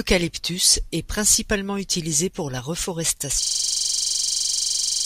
L'eucalyptus est principalement utilisé pour la reforestation.